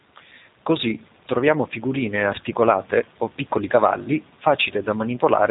Così, troviamo figurine articolate o piccoli cavalli, facile da manipolare